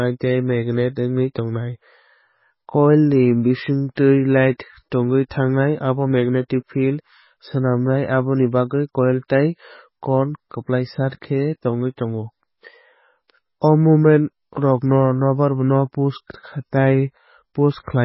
tei magnet wngwi tongnai. Coil ni bisingtwi light thwngwi thangkhe abo magnetic field swnamnai aboni bagwi coil tei cone kwplaisa khe thwngwi thango. O movement rok no nokbar no push tei push khaio